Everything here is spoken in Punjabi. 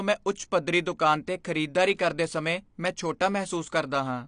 ਮੈਂ ਉੱਚ ਪੱਧਰੀ ਦੁਕਾਨ 'ਤੇ ਖ਼ਰੀਦਦਾਰੀ ਕਰਦੇ ਸਮੇਂ ਮੈਂ ਛੋਟਾ ਮਹਿਸੂਸ ਕਰਦਾ ਹਾਂ।